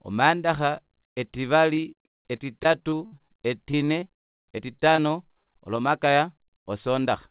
Omandaxa etivali etitatu etine etitano olomakaya osondaxa